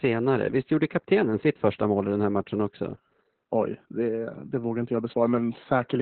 senare. Visst gjorde kaptenen sitt första mål i den här matchen också? Oj, det, det vågar inte jag besvara, men säkerligen.